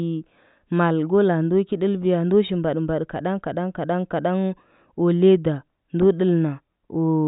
kɚi ma go ba ndo ki ɗɚlbiya ndo shi mbodi mbodi kaɗang kaɗang kaɗang kaɗang o heda ndo ɗɚlnda o